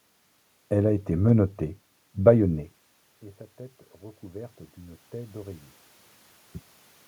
Elle a été menottée, bâillonnée et sa tête recouverte d'une taie d'oreiller.